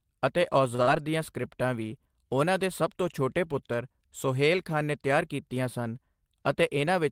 ਅਤੇ 'ਔਜ਼ਾਰ' ਦੀਆਂ ਸਕ੍ਰਿਪਟਾਂ ਵੀ ਉਹਨਾਂ ਦੇ ਸਭ ਤੋਂ ਛੋਟੇ ਪੁੱਤਰ ਸੋਹੇਲ ਖਾਨ ਨੇ ਤਿਆਰ ਕੀਤੀਆਂ ਸਨ ਅਤੇ ਇਹਨਾਂ ਵਿੱਚ